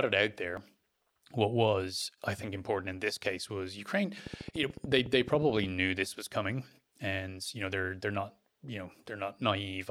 it out there. What was I think important in this case was Ukraine. You know, they they probably knew this was coming, and you know they're they're not you know they're not naive